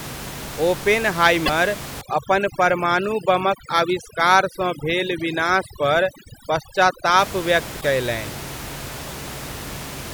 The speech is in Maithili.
ओपेनहाइमर अपन परमाणु बमक आविष्कारसँ भेल विनाश पर पश्चाताप व्यक्त कयलनि।